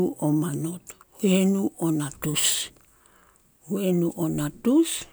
huenu o natus,